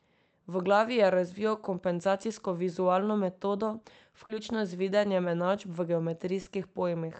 V glavi je razvijal kompenzacijsko vizualno metodo, vključno z videnjem enačb v geometrijskih pojmih.